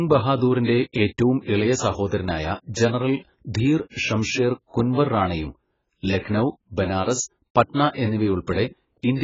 ബഹാദൂറിന്റെ ഏറ്റവും ഇളയ സഹോദരനായ ജനറൽ ധീർ ഷംഷേർ കുൻവർ റാണയും ലക്നൗ, ബനാറസ്, പട്ന എന്നിവയുൾപ്പെടെ